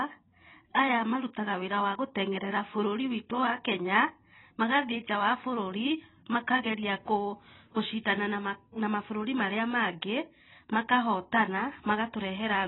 aya marutaga wĩra wa gũteng'erera bũrũri witũ wa kenya. magathiĩ nja wa bũrũri makageria gũcĩdana na mabũrũri marĩa mangĩ, makahotana magatũrehera